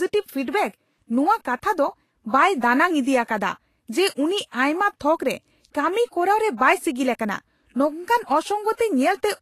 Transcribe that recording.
Positive feedback ᱱᱚᱣᱟ ᱠᱟᱛᱷᱟ ᱫᱚ ᱵᱟᱭ ᱫᱟᱱᱟᱝ ᱤᱫᱤ ᱟᱠᱟᱫᱟ ᱡᱮ, ᱩᱱᱤ ᱟᱭᱢᱟ ᱛᱷᱚᱠ ᱨᱮ ᱠᱟᱹᱢᱤ ᱠᱚᱨᱟᱣ ᱨᱮ ᱵᱟᱭ ᱥᱤᱜᱤᱞ ᱟᱠᱟᱱᱟ ᱾ ᱱᱚᱝᱠᱟᱱ ᱚᱥᱚᱝᱜᱚᱛᱤ ᱧᱮᱞ ᱛᱮ